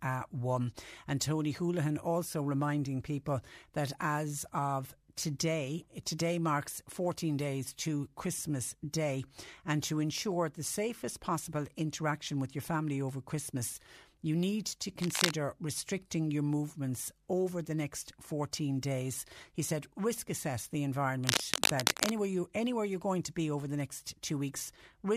uh, 1. And Tony Holohan also reminding people that as of today. Today marks 14 days to Christmas Day, and to ensure the safest possible interaction with your family over Christmas. You need to consider restricting your movements over the next 14 days. He said, risk assess the environment that anywhere you anywhere you're going to be over the next two weeks,